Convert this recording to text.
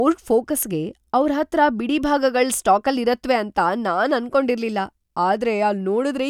Ford ಫೋಕಸ್‌ಗೆ ಅವ್ರ್‌ ಹತ್ರ ಬಿಡಿಭಾಗಗಳ್‌ ಸ್ಟಾಕಲ್ಲಿರತ್ವೆ ಅಂತ ನಾನ್ ಅನ್ಕೊಂಡಿರ್ಲಿಲ್ಲ, ಆದ್ರೆ ಅಲ್ನೋಡುದ್ರೆ